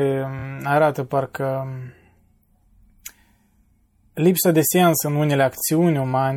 care arată parcă lipsa de sens în unele acțiuni umane,